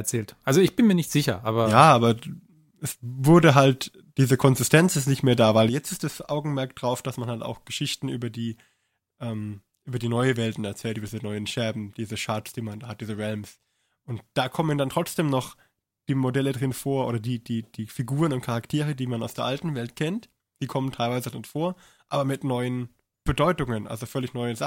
erzählt. Also ich bin mir nicht sicher, aber. Ja, aber es wurde halt diese Konsistenz ist nicht mehr da, weil jetzt ist das Augenmerk drauf, dass man halt auch Geschichten über die, ähm, über die neue Welten erzählt, über diese neuen Scherben, diese Shards, die man da hat, diese Realms. Und da kommen dann trotzdem noch die Modelle drin vor oder die, die, die Figuren und Charaktere, die man aus der alten Welt kennt, die kommen teilweise drin vor, aber mit neuen Bedeutungen, also völlig neuen